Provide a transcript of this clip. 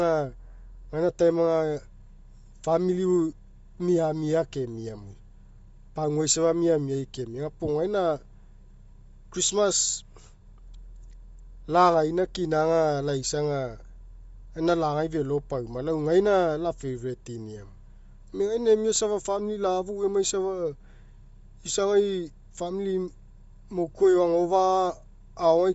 aga gaina time aga famili miamia kemia moisa. Paguai safa miamiai kemia. Gapuo gaina aga christmas lagaina kina aga laisa aga gaina lagai felo pauma, lau gaina la'favourite'nia moisa. Gome gaina emia famili la'afou emai safa, isagai famili mokuai, agofaa agao egai